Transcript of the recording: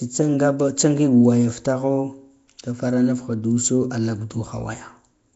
tsitsa ngaba tsa ngig wayan futaho da faranuf da so a ɗak duha waya